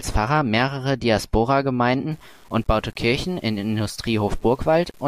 Pfarrer mehrere Diasporagemeinden und baute Kirchen in Industriehof-Burgwald